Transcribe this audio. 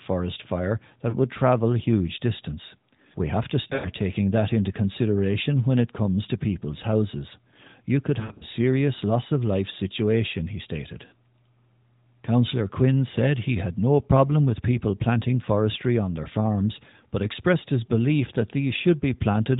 forest fire that would travel a huge distance. We have to start taking that into consideration when it comes to people's houses. You could have a serious loss of life situation, he stated. Councillor Quinn said he had no problem with people planting forestry on their farms, but expressed his belief that these should be planted